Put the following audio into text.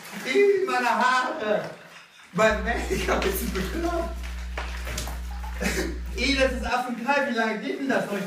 Ih, meine Haare. Weil Mexiko ist ein bekloppt. Ehe, das ist affenkalt, wie lange geht denn das noch? Ich